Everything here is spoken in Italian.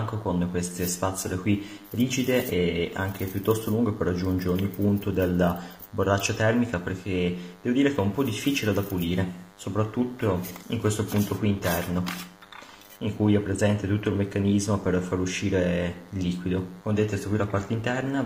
con queste spazzole qui rigide e anche piuttosto lunghe per raggiungere ogni punto della borraccia termica perché devo dire che è un po' difficile da pulire soprattutto in questo punto qui interno in cui è presente tutto il meccanismo per far uscire il liquido. Come vedete, questa qui la parte interna